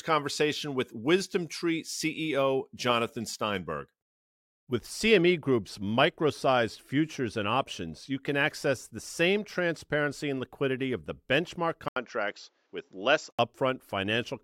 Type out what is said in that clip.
conversation with Wisdom Tree CEO Jonathan Steinberg. With CME Group's micro sized futures and options, you can access the same transparency and liquidity of the benchmark contracts with less upfront financial